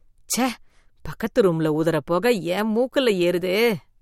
ச்சே பக்கத்து ரூம்ல ஊதுற பொக என் மூக்குல ஏறுதே.